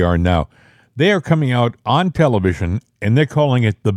are now. They are coming out on television and they're calling it the